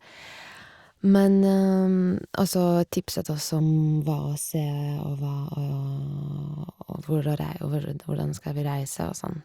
men Og så tipset oss om hva å se og hva å å hvor å rei og hvor å d hvordan skal vi reise og sånn.